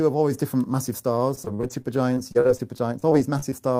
of all these different massive stars, so red supergiants, yellow supergiants, all these massive stars